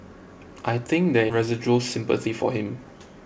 I think there is residual sympathy for him